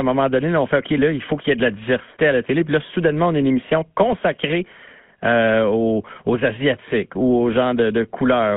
un moment donné, on fait OK, là, il faut qu'il y ait de la diversité à la télé. Puis là, soudainement, on a une émission consacrée euh, aux, Asiatiques ou aux gens de, de couleur.